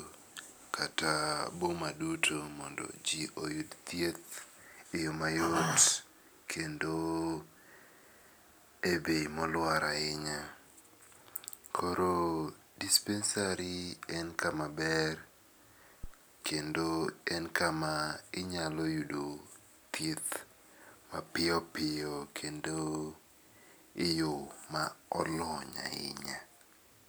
kata boma duto mondo ji oyud thieth e yo ma yot kendo e bei ma oluar ainya. Koro dispensary en ka ma ber kendo en ka ma inya yude thieth ma piyo piyo kendo e yo ma olony ainya.